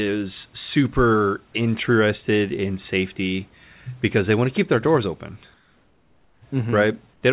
is super interested in safety because they want to keep their doors open, mm-hmm. right? They